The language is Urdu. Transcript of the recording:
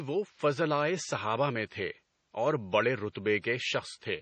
وہ فضلائے صحابہ میں تھے اور بڑے رتبہ کے شخص تھے۔